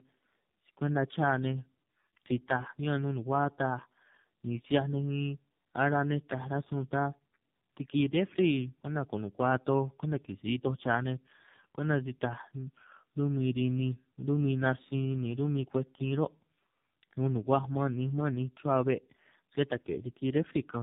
kwenta châ nej si taj nī ñan nun nùkua taaj nī si ‘hiaaj nej bin araj nej taaj nej rasun ta riki refri kwenta kùnùkua toj kwenta kisi toj cha nej kwenta si taj rumin rininj rumin natsin nī ru’min kwej kin rô’ ’ unùkuaj maan ninj man ninj ruhuâ be’ sé ta ke riki refri ka’anj